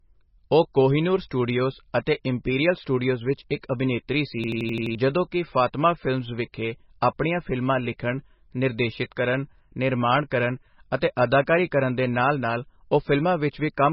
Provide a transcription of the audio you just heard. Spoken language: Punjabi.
ਉਹ ਕੋਹਿਨੂਰ ਸਟੂਡੀਓਜ਼ ਅਤੇ ਇੰਪੀਰੀਅਲ ਸਟੂਡੀਓਜ਼ ਵਿੱਚ ਇੱਕ ਅਭਿਨੇਤਰੀ ਸੀ, ਜਦੋਂ ਕਿ ਫਾਤਮਾ ਫ਼ਿਲਮਜ਼ ਵਿਖੇ ਆਪਣੀਆਂ ਫ਼ਿਲਮਾਂ ਲਿਖਣ, ਨਿਰਦੇਸ਼ਿਤ ਕਰਨ, ਨਿਰਮਾਣ ਕਰਨ ਅਤੇ ਅਦਾਕਾਰੀ ਕਰਨ ਦੇ ਨਾਲ ਨਾਲ ਉਹ ਫ਼ਿਲਮਾਂ ਵਿੱਚ ਵੀ ਕੰਮ